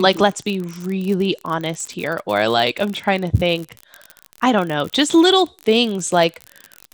Like, let's be really honest here. Or, like, I'm trying to think I don't know, just little things like